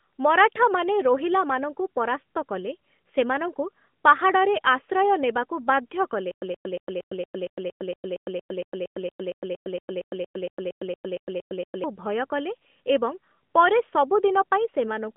ମରାଠାମାନେ ରୋହିଲାମାନଙ୍କୁ ପରାସ୍ତ କଲେ, ସେମାନଙ୍କୁ ପାହାଡ଼ରେ ଆଶ୍ରୟ ନେବାକୁ ବାଧ୍ୟ କଲେ ଭୟ କଲେ ଏବଂ ପରେ ସବୁଦିନ ପାଇଁ ସେମାନଙ୍କୁ